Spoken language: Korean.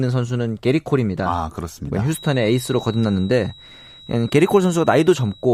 있는 선수는 게리콜입니다. 아 그렇습니다. 뭐 휴스턴의 에이스로 거듭났는데 음, 게리콜 선수가 나이도 젊고